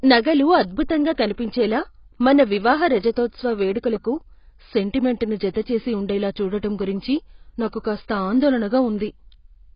నగలు అద్భుతంగా కనిపించేలా, మన వివాహ రజతోత్సవ వేడుకలకు సెంటిమెంటును జతచేసి ఉండేలా చూడటం గురించి నాకు కాస్త ఆందోళనగా ఉంది.